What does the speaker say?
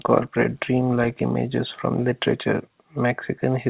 incorporate dreamlike images from literature, Mexican